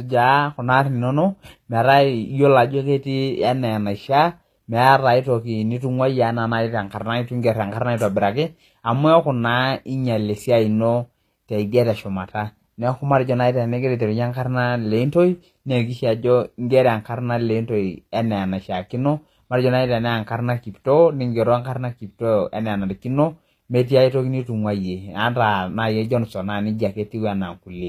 asujaa kuna arin inono metaa iyolo ajo ketii ena enaishaa, meata aitoki nitung'aiye ana nai te inkarna eitu ingerr enkarna aitobiraki, amu iaku naa inyal esiai ino tedie te shumata, naaku matejo nai teneaku tenikilidunye enkarna Leintoi naa akishi ajo ingerro enkarna Leintoi enaa eneishaakino, matejo nai tenaa enkarna Kiptoo ningero enkarna Kiptoo anaa enadechi ino, emetii aitoki nitung'aiye, ata nai ejo nusa naaku neja etiu enaa nena inkule.